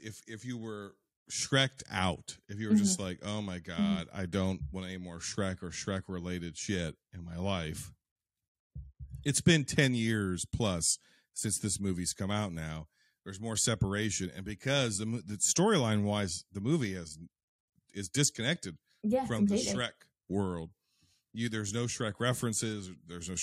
if if you were Shrek'd out, if you were mm-hmm. just like, oh my mm-hmm. god, mm-hmm. I don't want any more Shrek or Shrek related shit in my life. It's been ten years plus since this movie's come out. Now there's more separation, and because the, the storyline wise, the movie has is disconnected yeah, from completely. the Shrek world you there's no Shrek references, there's no